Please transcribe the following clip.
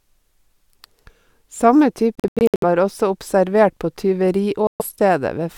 Samme type bil var også observert på tyveriåstedet ved